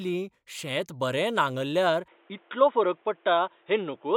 पयलीं शेत बरें नांगरल्यार इतलो फरक पडटा हें नकळोच